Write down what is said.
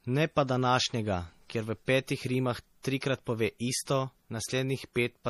Ne pa današnjega, kjer v petih rimah trikrat pove isto, naslednjih pet pa